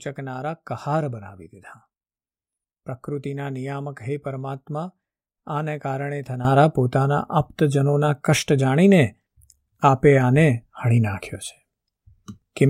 ઉંચકનારા કહાર બનાવી દીધા પ્રકૃતિના નિયામક હે પરમાત્મા આને કારણે થનારા પોતાના આપ્તજનોના કષ્ટ જાણીને આપે આને હણી નાખ્યો છે કિમ